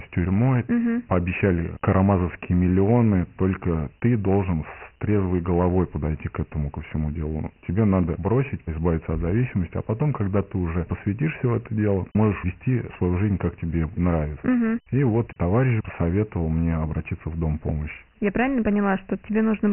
с тюрьмой. Угу. Пообещали карамазовские миллионы, только ты должен с трезвой головой подойти к этому, ко всему делу. Ну, тебе надо бросить, избавиться от зависимости, а потом, когда ты уже посвятишься в это дело, можешь вести свою жизнь, как тебе нравится. Угу. И вот товарищ посоветовал мне обратиться в дом помощи. Я правильно поняла, что тебе нужно